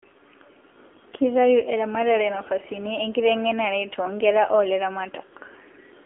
Kitayu eramatare nafasini enkitengenare too nkera olaramatak